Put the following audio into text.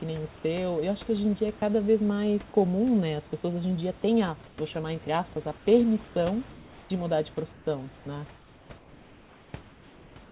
nem o seu. Eu acho que hoje em dia é cada vez mais comum, né? As pessoas hoje em dia têm a, vou chamar entre aspas, a permissão de mudar de profissão, né?